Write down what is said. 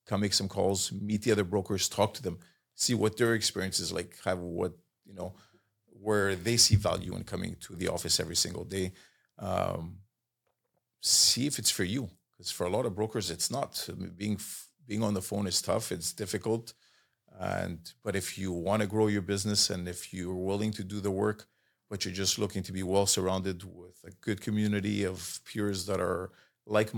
come make some calls, meet the other brokers, talk to them, see what their experience is like, have what you know where they see value in coming to the office every single day. Um, see if it's for you, because for a lot of brokers, it's not. being being on the phone is tough. It's difficult, and but if you want to grow your business and if you're willing to do the work, but you're just looking to be well surrounded with a good community of peers that are like